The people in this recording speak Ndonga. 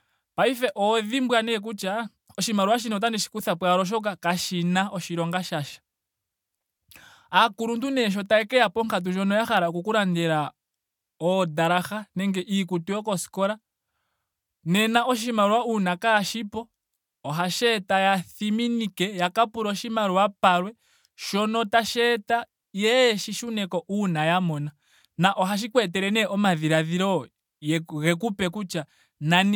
Paife oho dhimbwa nee kutya oshimaliwa shika otandi shi kuthapo molwaashoka kashina oshilonga shasha. Aaakuluntu nee sho taye keya ponkatu mono ya hala oku ku landela oondalaha nnege iikutu yoskola. nena oshimaliwa unaa kaashipo ohashi eta ya thiminike yaka pule oshimaliwa palwe shono tashi eta yeye yeshi shuneko uuna ya mona. na ohashi ku etele nee omadhiladhilo geku pe kutya nani